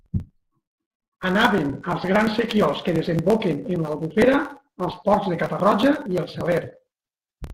Anaven als grans sequiols que desemboquen en l'Albufera, als ports de Catarroja i el Saler.